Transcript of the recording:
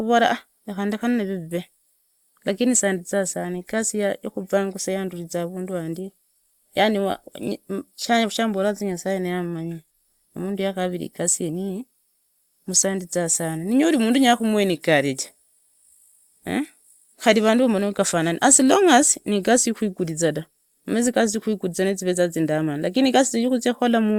a reka ndekhane navyo vive. Lakini sandiza sana igasi ya yokumbangusa yanduriza avundu handi yani shamboraza nyasaye wanye niye amanyi. Mundu yangavira iyasi yeneyi msandiza sana ninyori mundu nyakumu encourage kari vandu vomorome gafana ndi as long as nigasi yukwiguriza da shijira rwa ya mbasa igasi yeneyo ndari ni shindu daa lakini sasa yakhonya kabisa yambola niva